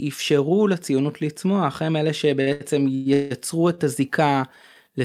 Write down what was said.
לציונות לצמוח, הם אלה שבעצם יצרו את הזיקה